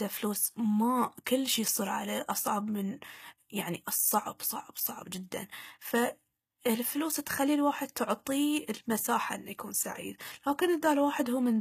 فلوس ما- كل شي يصير عليه أصعب من، يعني صعب صعب صعب جداً. فالفلوس تخلي الواحد، تعطيه المساحة انه يكون سعيد، لكن اذا الواحد هو من